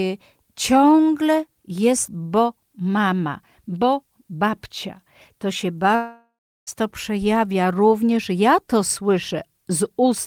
y, ciągle jest bo mama, bo babcia. To się bardzo często przejawia również, ja to słyszę z ust